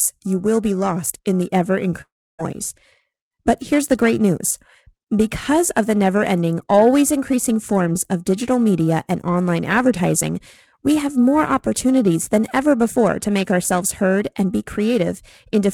you will be lost in the ever increasing noise. But here's the great news. Because of the never ending, always increasing forms of digital media and online advertising, we have more opportunities than ever before to make ourselves heard and be creative in